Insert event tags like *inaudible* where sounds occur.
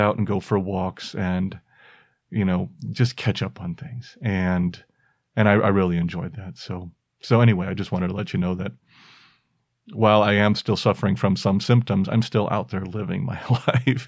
out and go for walks, and you know just catch up on things. And and I, I really enjoyed that. So so anyway, I just wanted to let you know that while I am still suffering from some symptoms, I'm still out there living my *laughs* life.